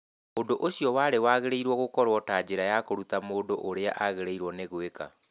ũndũ ũcio warĩ wagĩrĩirwo gũkorwo ta njĩra ya kũruta mũndũ ũrĩa agĩrĩirwo nĩ gwĩka.